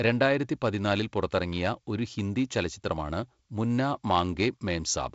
രണ്ടായിരത്തി പതിനാലിൽ പുറത്തിറങ്ങിയ ഒരു ഹിന്ദി ചലച്ചിത്രമാണ് മുന്ന മാംഗേ മേംസാബ്.